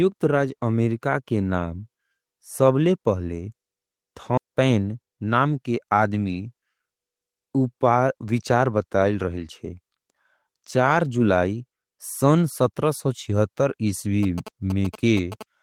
संयुक्त राज्य अमेरिका के नाम। थॉमस पेन नाम के आदमी ओकर। ऊपर विचार बतायल रहे छे। चार जुलाई सन सत्रह सौ चौहतर ईस्वी में। के